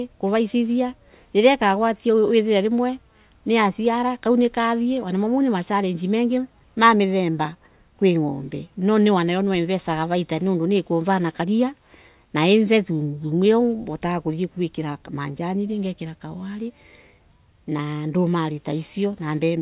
kuvaisitha riria ikagwatia wither niya Ciara kau nikathie mau ni machallenge mengi ma mithemba kwi ngombe no ni ivesaga kavaita ikava iria na ive thumu ya gwikira majanive na kahowari na ndumari ta icio na